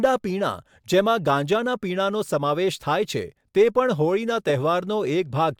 પીણાં, જેમાં ગાંજાના પીણાંનો સમાવેશ થાય છે, તે પણ હોળીના તહેવારનો એક ભાગ